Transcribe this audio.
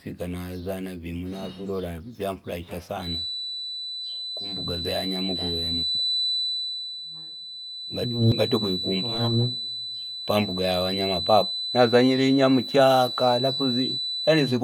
nazana vimwi navilota vyanfulaisha nazana vimwi navilola vyanfulaisha sana ukumbuga zya ya nyama kuweno kuu ngati ukuya kumpanda pa mbuga ya yanyama popo nazanyle inyama achaka ani